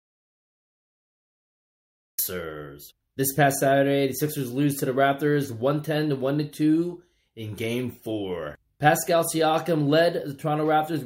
Sixers. This past Saturday, the Sixers lose to the Raptors 110 to in Game 4. Pascal Siakam led the Toronto Raptors